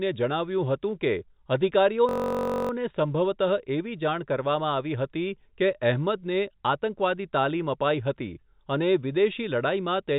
જણાવ્યું હતું કે અધિકારીઓને સંભવતઃ એવી જાણ કરવામાં આવી હતી કે અહમદને આતંકવાદી તાલીમ અપાઈ હતી અને વિદેશી લડાઈમાં